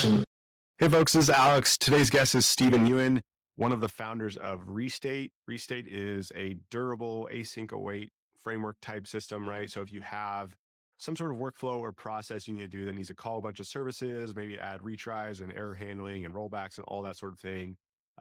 Hey folks, this is Alex. Today's guest is Stephan Ewen, one of the founders of Restate. Restate is a durable async await framework type system, right? So if you have some sort of workflow or process you need to do that needs to call a bunch of services, maybe add retries and error handling and rollbacks and all that sort of thing.